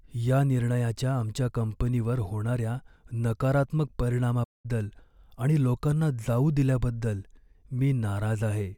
या निर्णयाच्या आमच्या कंपनीवर होणाऱ्या नकारात्मक परिणामाबद्दल आणि लोकांना जाऊ दिल्याबद्दल मी नाराज आहे.